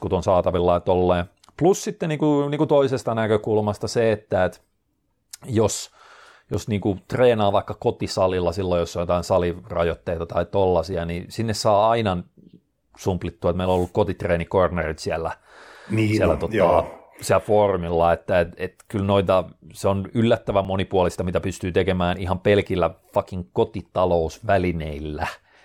on saatavilla ja tolleen. Plus sitten niin kuin, niin kuin toisesta näkökulmasta se, että, että jos, jos niin kuin treenaa vaikka kotisalilla silloin, jos on jotain salirajoitteita tai tollaisia, niin sinne saa aina sumplittua, että meillä on ollut kotitreenikornerit siellä, niin, siellä, no, tota, joo siellä foorumilla, että et, et, kyllä noita, se on yllättävän monipuolista, mitä pystyy tekemään ihan pelkillä fucking kotitalousvälineillä.